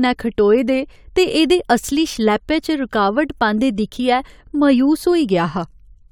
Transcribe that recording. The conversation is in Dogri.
खटोए दे ते एह्दे असली शलैपे च रुकावट पांदे दिक्खियै मायूस होई गेआ हा।